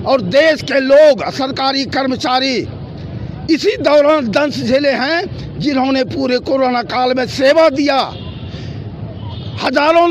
और देश के लोग सरकारी कर्मचारी इसी दौरान दंश झेले हैं जिन्होंने पूरे कोरोना काल में सेवा दिया हजारों